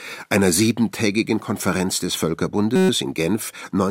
einer siebentägigen Konferenz des Völkerbundes in Genf